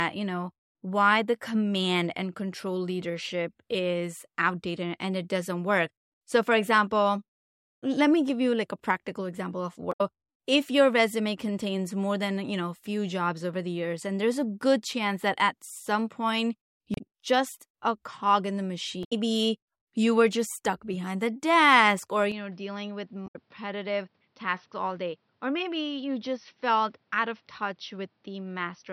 you know why the command and control leadership is outdated and it doesn't work so for example let me give you like a practical example of work if your resume contains more than you know few jobs over the years and there's a good chance that at some point you just a cog in the machine maybe you were just stuck behind the desk or, you know, dealing with repetitive tasks all day. Or maybe you just felt out of touch with the master